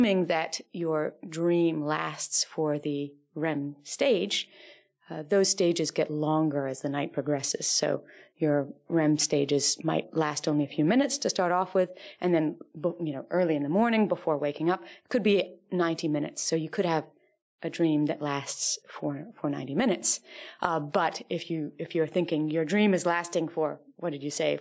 that your dream lasts for the REM stage, uh, those stages get longer as the night progresses. So your REM stages might last only a few minutes to start off with, and then you know early in the morning before waking up could be 90 minutes. So you could have a dream that lasts for for 90 minutes. Uh, but if you if you're thinking your dream is lasting for what did you say,